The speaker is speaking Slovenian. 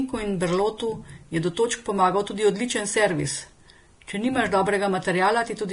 in Berlotu je do točk pomagal tudi odličen servis: "Če nimaš dobrega materiala, ti tudi